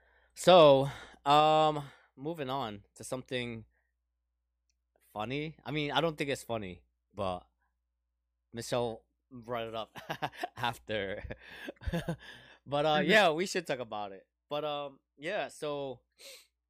So, um, moving on to something funny. I mean, I don't think it's funny, but Michelle brought it up after. but uh, mm-hmm. yeah, we should talk about it. But um, yeah, so